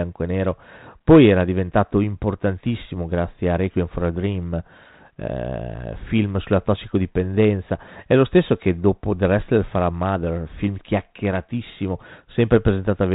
bianco e nero, poi era diventato importantissimo grazie a Requiem for a Dream, eh, film sulla tossicodipendenza. È lo stesso che dopo The Wrestler farà Mother, film chiacchieratissimo, sempre presentato a